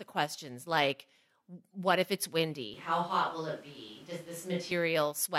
the questions like, "What if it's windy? How hot will it be? Does this material sweat